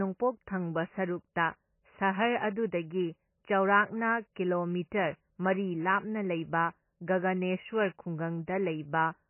ꯅꯣꯡꯄꯣꯛ ꯊꯪꯕ ꯁꯔꯨꯛꯇ ꯁꯍꯔ ꯑꯗꯨꯗꯒꯤ ꯆꯥꯎꯔꯥꯛꯅ ꯀꯤꯂꯣꯃꯤꯇꯔ ꯃꯔꯤ ꯂꯥꯞꯅ ꯂꯩꯕ ꯒꯒꯅꯦꯁꯋꯔ ꯈꯨꯡꯒꯪꯗ ꯂꯩꯕ